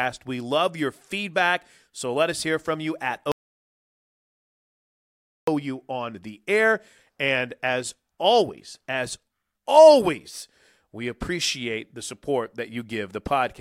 We love your feedback, so let us hear from you at OU on the air. And as always, as always, we appreciate the support that you give the podcast.